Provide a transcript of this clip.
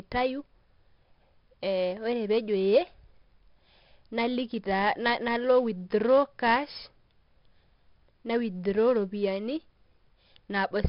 aitayu, ore pee ejo ee naliki taa, nalo withdraw cash nai withdraw iropiyiani